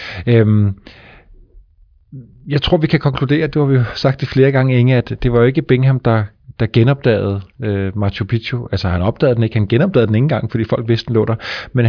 Ja. Øhm, jeg tror, vi kan konkludere, det har vi jo sagt det flere gange, Inge, at det var jo ikke Bingham, der der genopdagede øh, Machu Picchu. Altså han opdagede den ikke, han genopdagede den ikke engang, fordi folk vidste, den lå der. Men